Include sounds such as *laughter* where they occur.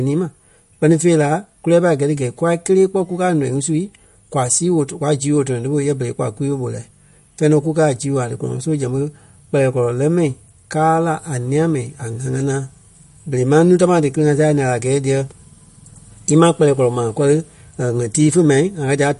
lonii ma kpɛ́ni fêi la kú lɛ́ɛ pâi gɛi ti gɛ̂i kûa kélee kpɔ́ kukaa nɔ̀ii ŋí sui kwa sii woo to- kwa zii woo tɔnɔ ti ɓo yɛ berei kûa kwii-woo mò lai. Fɛ̂ɛ nɔ kukaa a zii woo ŋai ti kɔlɔŋɔɔ. So zɛŋ ɓé kpɛlɛɛ kɔlɔ lɛ́ mɛni káa la a ńîa mɛni a ŋa ŋanaa. Berei máŋ núu tamaa dí gili-ŋa sia lɛ́ a gɛɛ díyɛ ímaa kpɛlɛɛ kɔlɔ maa kɔri *hesitation* ŋ̀gɛ tii fé maa ŋa káa dia